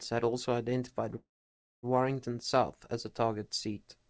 had also identified Warrington South as a target seat.